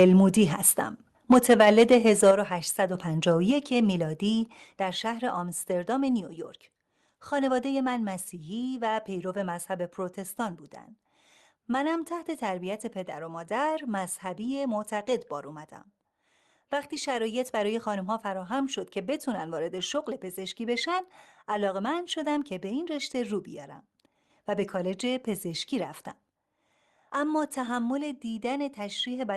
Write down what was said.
مودی هستم. متولد 1851 میلادی در شهر آمستردام نیویورک. خانواده من مسیحی و پیرو مذهب پروتستان بودند. منم تحت تربیت پدر و مادر مذهبی معتقد بار اومدم. وقتی شرایط برای خانم ها فراهم شد که بتونن وارد شغل پزشکی بشن، من شدم که به این رشته رو بیارم و به کالج پزشکی رفتم. اما تحمل دیدن تشریح